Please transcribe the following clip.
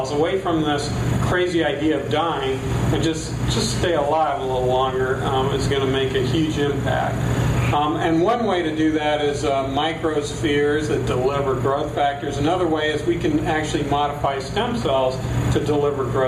away from this crazy idea of dying and just, just stay alive a little longer um, is going to make a huge impact. Um, and one way to do that is uh, microspheres that deliver growth factors. Another way is we can actually modify stem cells to deliver growth